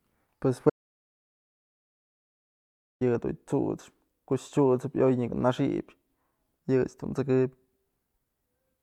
Pues yëdun t'suchpë ko'o chyut'sëp ayoy nyëka na xi'ip yëch dun t'sëkëp.